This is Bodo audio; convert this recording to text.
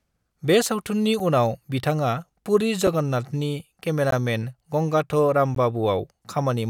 बे सावथुननि उनाव बिथाङा पुरी जगन्नाथनि केमेरामैन गंगाथ' रामबाबूआव खामानि